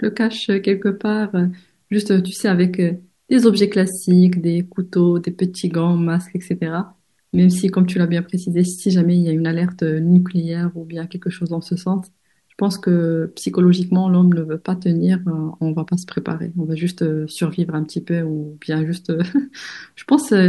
le cache quelque part, euh, juste, euh, tu sais, avec euh, des objets classiques, des couteaux, des petits gants, masques, etc. Même si, comme tu l'as bien précisé, si jamais il y a une alerte euh, nucléaire ou bien quelque chose dans ce sens, je pense que psychologiquement, l'homme ne veut pas tenir, euh, on va pas se préparer. On va juste euh, survivre un petit peu ou bien juste Je pense euh,